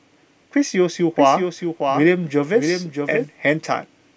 Chris Yeo Siew Hua William Jervois and Henn Tan